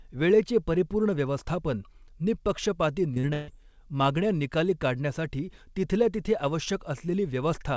वेळेचे परिपूर्ण व्यवस्थापन, निःपक्षपाती निर्णय, मागण्या निकाली काढण्यासाठी तिथल्या तिथे आवश्यक असलेली व्यवस्था